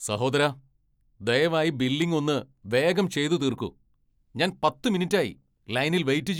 സഹോദരാ, ദയവായി ബില്ലിങ് ഒന്ന് വേഗം ചെയ്തു തീർക്കു ഞാൻ പത്ത് മിനിറ്റായി ലൈനിൽ വെയിറ്റ്